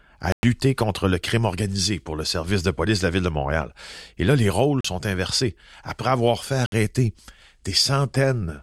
à lutter contre le crime organisé pour le service de police de la ville de Montréal. Et là, les rôles sont inversés. Après avoir fait arrêter des centaines